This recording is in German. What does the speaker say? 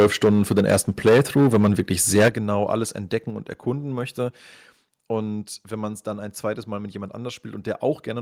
12 Stunden für den ersten Playthrough, wenn man wirklich sehr genau alles entdecken und erkunden möchte. Und wenn man es dann ein zweites Mal mit jemand anders spielt und der auch gerne